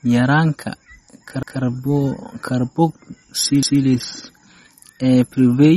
Yaraanta karboksilase ee Pyruvate